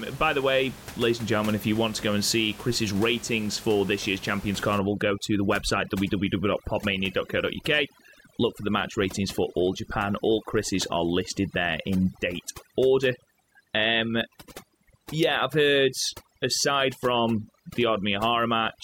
by the way, ladies and gentlemen, if you want to go and see Chris's ratings for this year's Champions Carnival, go to the website www.podmania.co.uk. Look for the match ratings for all Japan. All Chris's are listed there in date order. Um, yeah, I've heard aside from the odd Miyahara match